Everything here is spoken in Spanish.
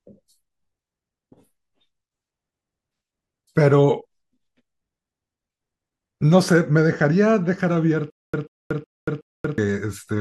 Pero No sé, me dejaría dejar abierto que este,